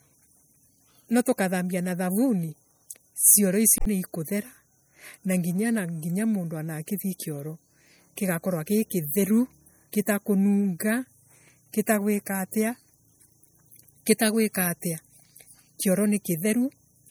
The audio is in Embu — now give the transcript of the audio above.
no tukathamba na thavuni cioro icio niikuthera. Na nginya. Nginya mundu akithie kioro gigakorwo gikitheru. Gitakununga gitaguikatia. gitaguikatia. Kioro ni kitheru